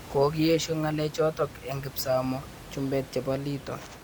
Kokiesho ngalechotok eng kipsamoo chumbet chepo Lito